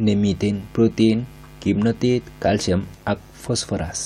nemiten protein, kimnotet, calcium ak phosphorus.